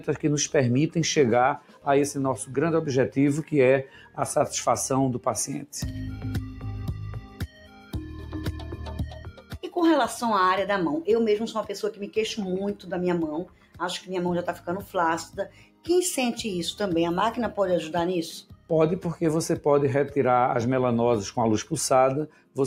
que nos permitem chegar a esse nosso grande objetivo, que é a satisfação do paciente. com relação à área da mão, eu mesmo sou uma pessoa que me queixo muito da minha mão, acho que minha mão já está ficando flácida. Quem sente isso também, a máquina pode ajudar nisso? Pode, porque você pode retirar as melanoses com a luz pulsada,